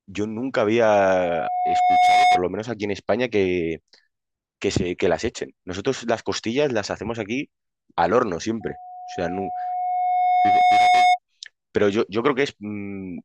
yo nunca había escuchado, por lo menos aquí en España, que que, se, que las echen. Nosotros las costillas las hacemos aquí al horno siempre. O sea, no, fí- fíjate, pero yo, yo creo que es mm,